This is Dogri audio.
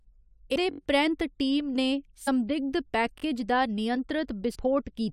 एह्‌‌‌दे परैंत्त टीम ने संदिग्ध पैकेज दा नियंत्रत बिसफोट